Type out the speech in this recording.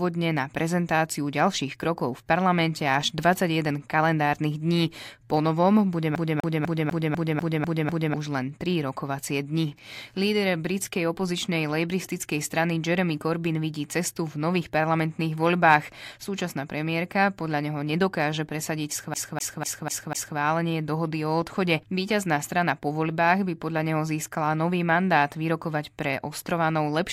pôvodne na prezentáciu ďalších krokov v parlamente až 21 kalendárnych dní. Po novom bude už len 3 rokovacie dni. Líder britskej opozičnej lejbristickej strany Jeremy Corbyn vidí cestu v nových parlamentných voľbách. Súčasná premiérka premiérka podľa neho nedokáže presadiť schválenie dohody o odchode. Výťazná strana po voľbách by podľa neho získala nový mandát vyrokovať pre Ostrovanov lepšie